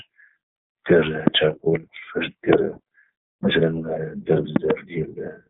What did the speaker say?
دير تاكل وكيفاش دير مثلا دير بزاف ديال